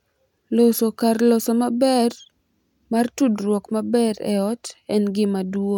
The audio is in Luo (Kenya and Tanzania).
Loso kar loso maber mar tudruok maber e ot en gima duong’